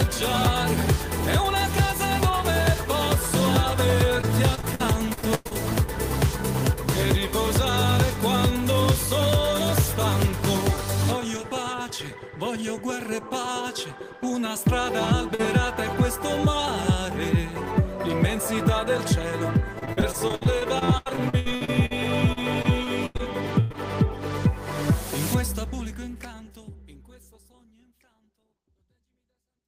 piace, voglio guerra e pace, una strada alberata e questo mare, l'immensità del cielo per sollevarmi. In questo abulico incanto, in questo sogno infranto, proteggimi dai santi